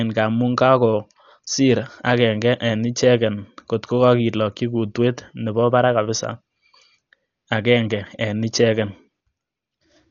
ngamun kakosir agenge eng icheken kotko kakelokchi kutwet nebo barak kabisa agenge eng icheken.